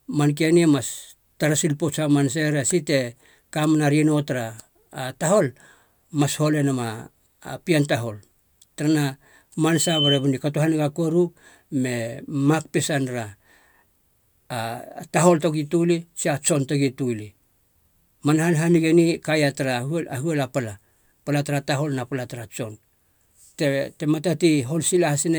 man keni e mas tara sil pouts hamaseier esi te kamena rino tara a tahol mas hole nama a pien tahol, taranaha i manasa barebana i kato haniga koru me mak pesa nera a tahol togi töli tsia tson tegi töli. A man hanhanige ni e kaia tara huol a pala, pala tara tahol na pala tara tson kebe tema tatei hol sila has